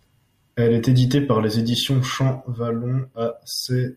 Elle est éditée par les éditions Champ Vallon à Seyssel.